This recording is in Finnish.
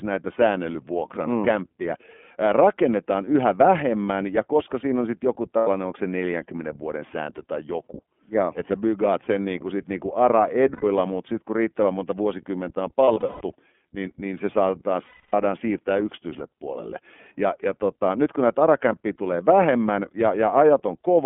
näitä säännellyvuokran mm. kämppiä, rakennetaan yhä vähemmän, ja koska siinä on sitten joku tällainen, onko se 40 vuoden sääntö tai joku, että sä bygaat sen niinku, sit niinku ARA-eduilla, mutta sitten kun riittävän monta vuosikymmentä on palveltu, niin, niin se saadaan, saadaan siirtää yksityiselle puolelle. Ja, ja tota, nyt kun näitä arakämppiä tulee vähemmän ja, ja ajat on kovat,